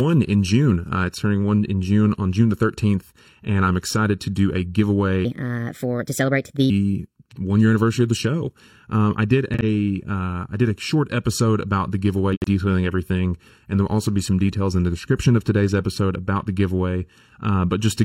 one in June. Uh, it's turning one in June on June the 13th, and I'm excited to do a giveaway uh, for to celebrate the one year anniversary of the show. Um, I did a uh, I did a short episode about the giveaway, detailing everything, and there will also be some details in the description of today's episode about the giveaway. Uh, but just to